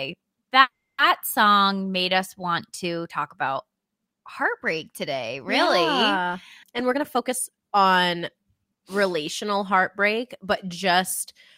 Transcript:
that song made us want to talk about heartbreak today, really. Yeah. And we're going to focus on relational heartbreak, but just